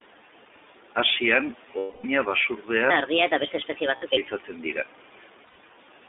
Asian, oreina, basurdea, ardia eta beste espezie batzuk ehizatzen dira.